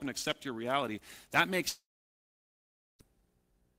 and accept your reality, that makes